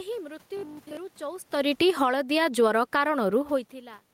ଏହି ମୃତ୍ୟୁ ମଧ୍ୟରୁ ଚଉସ୍ତରିଟି ହଳଦିଆ ଜ୍ୱର କାରଣରୁ ହୋଇଥିଲା